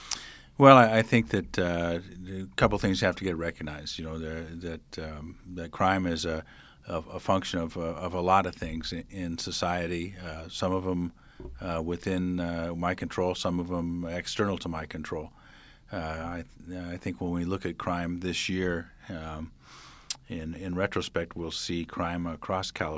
Well, I, think that uh, a couple things have to get recognized. You know, the, that um, that crime is a, a, a function of, uh, of a lot of things in, in society. Uh, some of them uh, within uh, my control, some of them external to my control. Uh, I, I, think when we look at crime this year, um, in, in retrospect, we'll see crime across